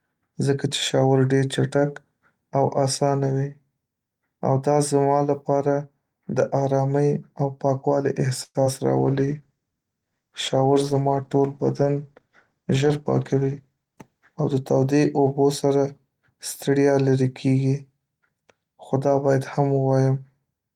ځکه چې شاور ډیر چټک او اسانه وي او دا زما لپاره د آرامۍ او پاکوالي احساس راولي. شاور زما ټول بدن ژر پاکوي او د تودې اوبو سره ستړیا لیرې کیږي، خو دا باید هم ووایم